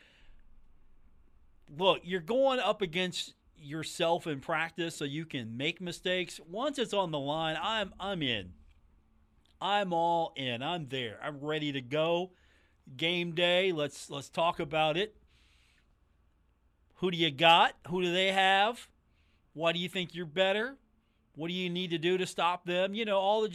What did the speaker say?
look, you're going up against yourself in practice so you can make mistakes. Once it's on the line, I'm I'm in. I'm all in. I'm there. I'm ready to go. Game day. Let's let's talk about it. Who do you got? Who do they have? Why do you think you're better? What do you need to do to stop them? You know, all the